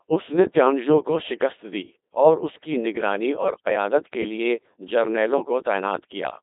اس نے تیانژو کو شکست دی اور اس کی نگرانی اور قیادت کے لیے جرنیلوں کو تعینات کیا۔